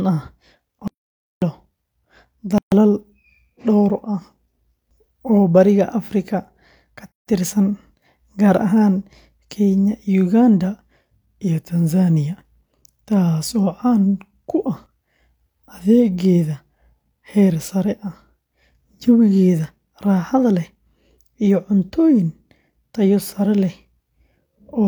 ah helo dalal dhowr ah oo Bariga Afrika ka tirsan, gaar ahaan Kenya, Uganda, iyo Rwanda, taas oo caan ku ah adeeggeeda heer sare ah, jawigeeda raaxada leh, iyo cuntooyin tayo sare leh oo